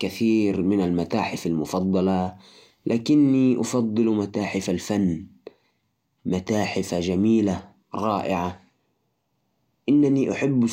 المتاحف المفضل لي هو المتاحف التاريخية أستمتع بزيارتها لأنها تعطيك فكرة عن الثقافات السابقة